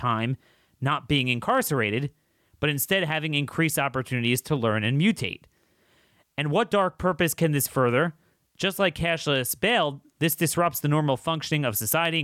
time, not being incarcerated, but instead having increased opportunities to learn and mutate. And what dark purpose can this further? Just like cashless bail, this disrupts the normal functioning of society,